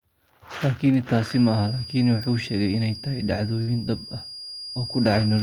Laakiin taasi maaha, laakiin wuxuu sheegay inay tahay dhacdooyin dhab ah oo ku dhacay noloshiisa.